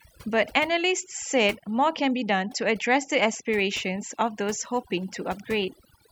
but analysts said more can be done to address the aspirations of those hoping to upgrade